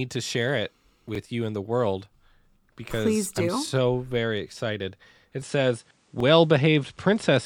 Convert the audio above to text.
to share it with you and the world because I'm so very excited. It says, Well behaved princesses